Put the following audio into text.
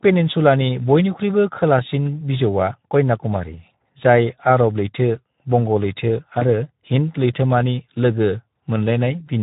पेनिनसुलानि बयनिख्रुयबो खोलासिन बिजौआ कन्याकुमारी, जाय आरब लैथो, बंग लैथो आरो हिंद लैथोमानि लोगो मोनलायनाय